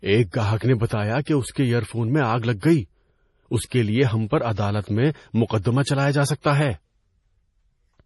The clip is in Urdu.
ایک گاہک نے بتایا کہ اس کے ایئر فون میں آگ لگ گئی۔ اس کے لیے ہم پر عدالت میں مقدمہ چلایا جا سکتا ہے۔